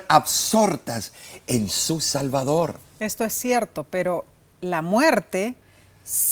absortas en su Salvador. Esto es cierto, pero la muerte